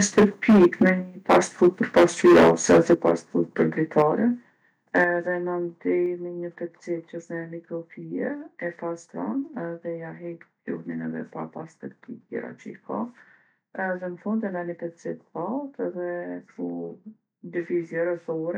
stërpikë me ni pastrus për pasqyra ose asi pastrus për dritare edhe mandej me një pecetë që është me mikrofije e pastron edhe ja hek pluhnin edhe papastërtitë tjera që i ka. Edhe n'fund e merr ni pecetë t'thatë edhe kshu n'lëvizje rrethore